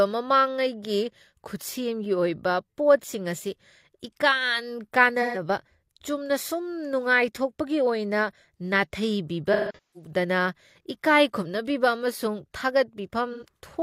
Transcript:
ꯃꯃꯥꯡꯉꯩꯒꯤ ꯈꯨꯠꯁꯦꯝꯒꯤ ꯑꯣꯏꯕ ꯄꯣꯠꯁꯤꯡ ꯑꯁꯤ ꯏꯀꯥꯟ ꯀꯥꯟꯅꯗꯕ ꯆꯨꯝꯅꯁꯨꯝ ꯅꯨꯡꯉꯥꯏꯊꯣꯛꯄꯒꯤ ꯑꯣꯏꯅ ꯅꯥꯊꯩꯕꯤꯕ ꯇꯧꯗꯅ ꯏꯀꯥꯏꯈꯨꯝꯅꯕꯤꯕ ꯑꯃꯁꯨꯡ ꯊꯥꯒꯠꯄꯤꯐꯝ